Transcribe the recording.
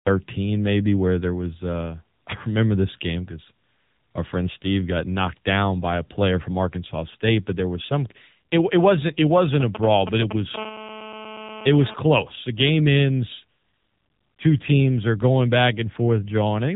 13 maybe, where there was. Uh, I remember this game because our friend Steve got knocked down by a player from Arkansas State, but there was some. It, it wasn't. It wasn't a brawl, but it was. It was close. The game ends two teams are going back and forth, John. I think